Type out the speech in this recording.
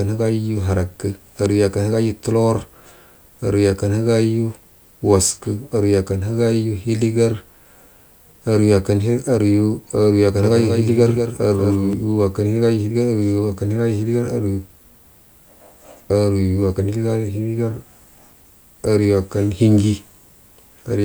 higaiyu harakə aniyu akailigaiya tulor arugu akkan higangu waskə aruya akah higaiyu hiligar oruyu akkanhinji aruyu